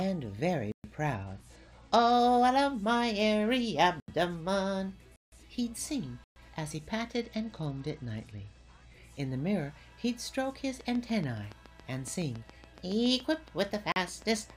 and very proud. Oh, I love my airy abdomen he'd sing as he patted and combed it nightly. In the mirror, he'd stroke his antennae and sing, Equipped with the fastest